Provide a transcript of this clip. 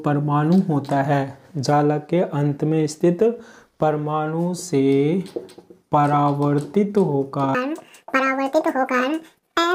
परमाणु होता है जालक के अंत में स्थित परमाणु से परावर्तित होकर परावर्तित होकर